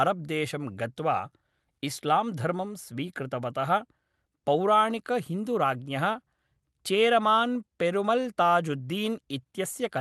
अरब्देशं गत्वा इस्लाम्धर्मं स्वीकृतवतः पौराणिकहिन्दुराज्ञः चेरमान्पेरुमल्ताजुद्दीन् इत्यस्य